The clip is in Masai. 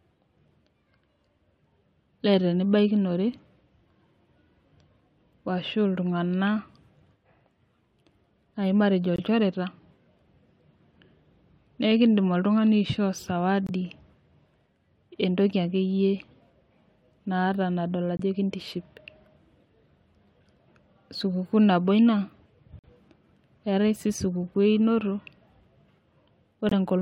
leeta enibaikinore. ashu iltunganak naji matejo ilchoreta. naa ekeidim oltungani aishoo sawadi. entoki akeyie naata nadol ajo kitiship. sukuukuu einoto. ore enkolong'